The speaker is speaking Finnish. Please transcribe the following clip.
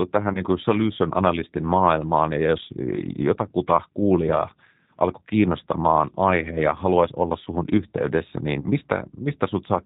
tähän niin kuin solution analystin maailmaan ja jos jotakuta kuulijaa alkoi kiinnostamaan aihe ja haluaisi olla suhun yhteydessä, niin mistä, mistä sut saa